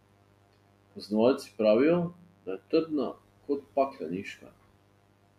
Poznavalci pravijo, da je trdna kot pakleniška.